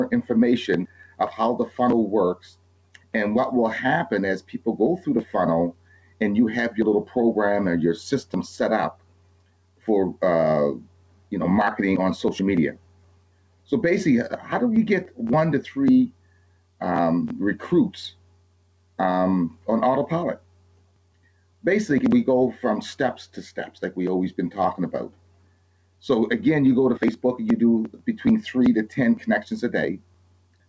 information of how the funnel works and what will happen as people go through the funnel and you have your little program or your system set up for uh, you know marketing on social media. So basically, how do we get one to three um, recruits um, on autopilot? Basically, we go from steps to steps, like we always been talking about. So again, you go to Facebook and you do between three to ten connections a day.